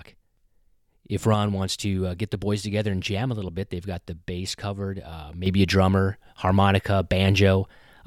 If Ron wants to uh, get the boys together and jam a little bit, they've got the bass covered, uh, maybe a drummer, harmonica, banjo.